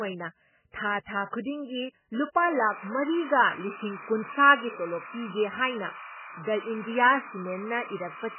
ꯑꯣꯏꯅ ꯊꯥ ꯊꯥ ꯈꯨꯗꯤꯡꯒꯤ ꯂꯨꯄꯥ ꯂꯥꯛꯈ ꯃꯔꯤꯒ ꯂꯤꯁꯤꯡ ꯀꯨꯟꯊ꯭ꯔꯥꯒꯤ ꯇꯣꯂꯣꯞ ꯄꯤꯒꯦ ꯍꯥꯏꯅ ꯗ ꯏꯟꯗꯤꯌꯥ ꯁꯤꯃꯦꯟꯠꯅ ꯏꯔꯛꯄ